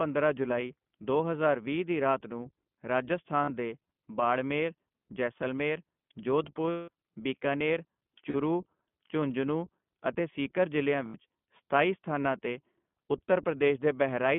ਪੰਦਰਾਂ ਜੁਲਾਈ, ਦੋ ਹਜ਼ਾਰ ਵੀਹ ਦੀ ਰਾਤ ਨੂੰ ਰਾਜਸਥਾਨ ਦੇ ਬਾੜਮੇਰ, ਜੈਸਲਮੇਰ, ਜੋਧਪੁਰ, ਬੀਕਾਨੇਰ, ਚੁਰੂ, ਝੁੰਝੁਨੂ ਅਤੇ ਸੀਕਰ ਜ਼ਿਲ੍ਹਿਆਂ ਵਿੱਚ ਸਤਾਈ ਸਥਾਨਾਂ ਤੇ, ਉੱਤਰ ਪ੍ਰਦੇਸ਼ ਦੇ ਬਹਰਾਈਚ